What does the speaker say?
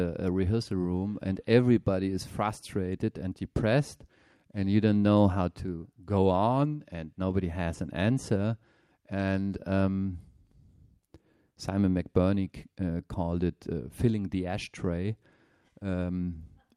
a rehearsal room and everybody is frustrated and depressed and you don't know how to go on and nobody has an answer. And um, Simon McBurney uh, called it uh, filling the ashtray. Um,